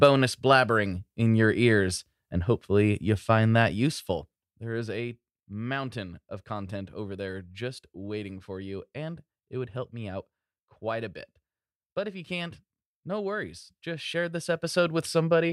bonus blabbering in your ears, and hopefully you find that useful. There is a mountain of content over there just waiting for you, and it would help me out quite a bit. But if you can't, no worries. Just share this episode with somebody.